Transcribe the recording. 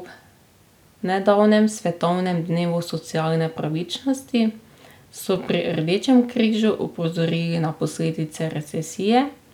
nedavnem svetovnem dnevu socialne pravičnosti so pri Rdečem križu opozorili na posledice recesije,